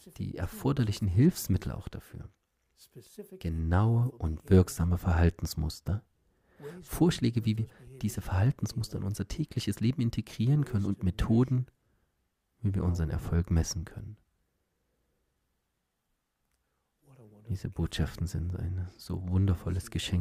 die erforderlichen Hilfsmittel auch dafür. Genaue und wirksame Verhaltensmuster. Vorschläge, wie wir diese Verhaltensmuster in unser tägliches Leben integrieren können und Methoden, wie wir unseren Erfolg messen können. Diese Botschaften sind ein so wundervolles Geschenk